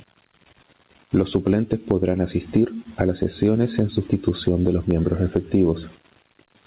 Los suplentes podrán asistir a las sesiones en sustitución de los miembros efectivos.